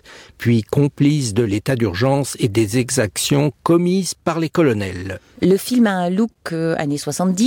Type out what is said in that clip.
puis complice de l'état d'urgence et des exactions commises par les colonels. Le film a un look euh, années 70